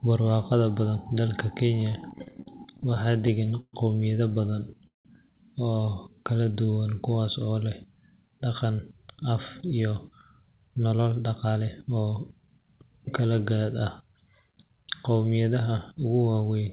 barwaaqada badan dalka Kenya, waxaa deggan qowmiyado badan oo kala duwan kuwaas oo leh dhaqan, af, iyo nolol dhaqaale oo kala jaad ah. Qowmiyadaha ugu waaweyn